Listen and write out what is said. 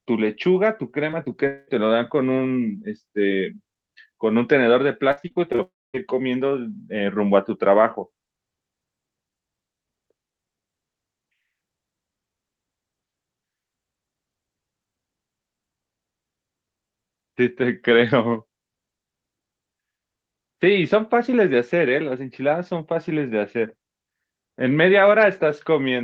tu lechuga, tu crema, tu queso te lo dan con un, este, con un tenedor de plástico y te lo ir comiendo eh, rumbo a tu trabajo. Sí, te creo. Sí, son fáciles de hacer, ¿eh? Las enchiladas son fáciles de hacer. En media hora estás comiendo.